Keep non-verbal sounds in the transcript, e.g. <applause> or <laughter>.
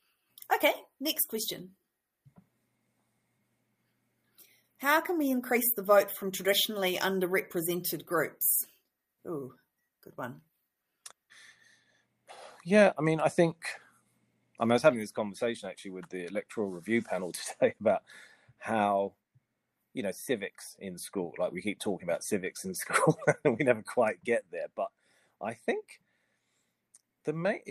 Okay, next question. How can we increase the vote from traditionally underrepresented groups? Oh, good one. Yeah, I mean, I think I, mean, I was having this conversation actually with the Electoral Review Panel <laughs> today about how you know civics in school like we keep talking about civics in <laughs> school and we never quite get there but i think the ma-